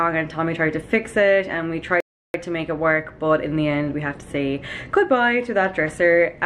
and Tommy tried to fix it and we tried to make it work but in the end we had to say goodbye to that dresser